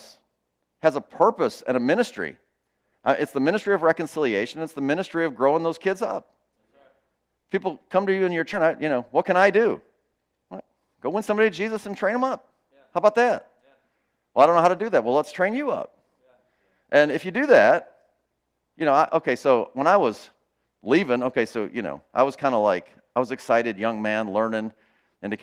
us has a purpose and a ministry. Uh, it's the ministry of reconciliation, it's the ministry of growing those kids up. People come to you in your I, you know, what can I do? go win somebody to Jesus and train them up. Yeah. How about that? Yeah. Well, I don't know how to do that. Well, let's train you up. Yeah. And if you do that, you know, I, okay, so when I was leaving, okay, so, you know, I was kind of like, I was excited, young man, learning in